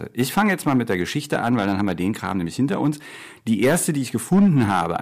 Ich fange jetzt mal mit der Geschichte an, weil dann haben wir den Kram nämlich hinter uns. Die erste, die ich gefunden habe,